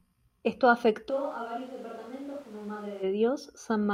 Esto afectó a varios departamentos como Madre de Dios, San